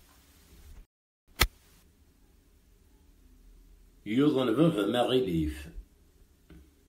Yuḍen baba-m aɣilif.